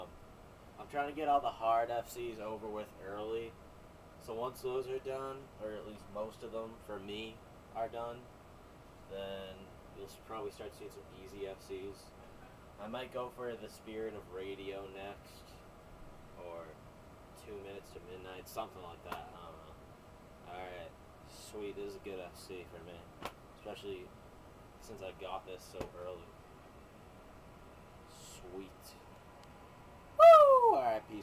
I'm trying to get all the hard FCs over with early. So once those are done, or at least most of them for me are done, then you'll probably start seeing some easy FCs. I might go for the Spirit of Radio next, or Two Minutes to Midnight, something like that. I don't know. Alright, sweet, this is a good FC for me, especially since I got this so early. Sweet. RIPs,